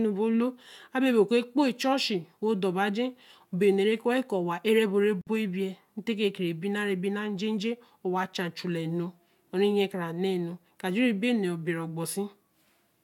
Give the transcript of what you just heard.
nu bo loo a bebe oku ekpo church-chi ru dor ba jer ba enu re baya kōō wa ere boru ebo ebei tekee kie binaru ebine njeje o wa cha chula nu hore yan kara na nu kajure be onee obere kposi